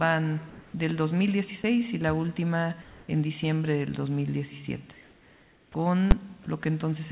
van del 2016 y la última en diciembre del 2017, con lo que entonces